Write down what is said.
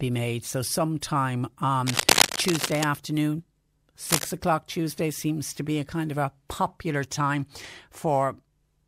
be made. So, sometime on Tuesday afternoon, six o'clock Tuesday seems to be a kind of a popular time for